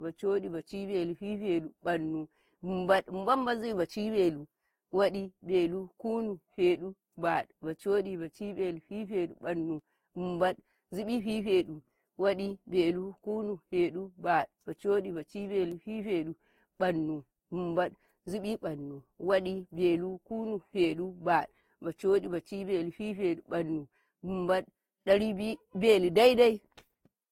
bacibelu, fifedu mbannu, nnbad, -nnbad yi zuyi bacibelu waɗi, belu, kunnu, feɗu, baɗu, bacoɗi, bacibelu, fifedu, mbannu, Nnbad zubi mbannu, waɗi, belu, kunnu, feɗu baɗu, bacoɗi, bacibelu, fifedu, mbannu, Nnbad, dari belu dai-dai.